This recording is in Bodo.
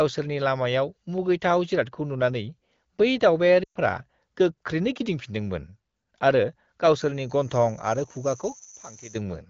गावसोरनि लामायाव मुगैथाव जिरादखौ नुनानै बै दावबायारिफ्रा गोख्रैनो गिदिंफिन्दोंमोन आरो गावसोरनि गन्थं आरो खुगाखौ फांथेदोंमोन।